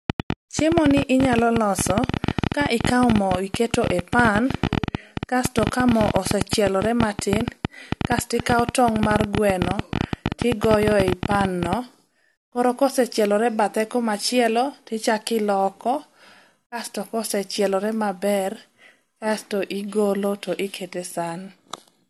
Chiemoni inyalo loso ka ikawo mo iketo e pan kasto ka mo osechioelore matin kastikawo tong' mar gweno tigoyo e panno koro kosechielore badhe kumachielo tichaki iloko kasto kosechielore maber asto igolo to iketo e san.